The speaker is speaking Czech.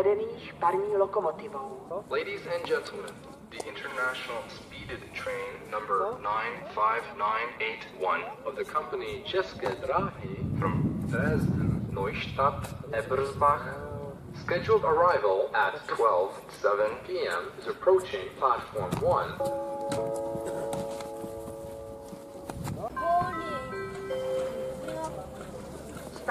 vedených parní lokomotivou. Ladies and gentlemen, international speeded train number 95981 of the company České Drahi from Dresden, Neustadt, Ebersbach. Scheduled arrival at 12.07 p.m. is approaching platform 1.